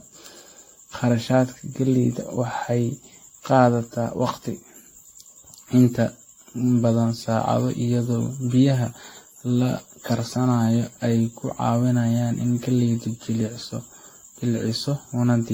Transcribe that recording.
Karsashada galleyda waxay qaadataa waqti, inta badan saacado, iyadoo biyaha la karsanayo ay ku caawinayaan in galleydu jilciso una